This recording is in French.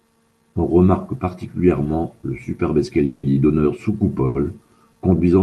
On remarque particulièrement le superbe escalier d'honneur sous coupole conduisant